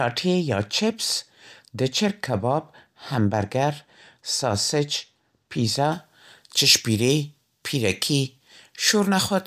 پټاټې یا چپس، د چرګ کباب، همبرګر، ساسچ، پیزا، چشپیرې، پیرکي، شورنخود